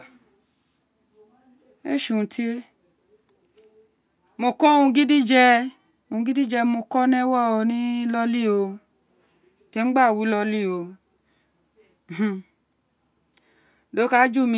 ee tsi urun tie mo ko réén ni ewo ro ní iloli ro temí gba wa iloli re do ka ju mi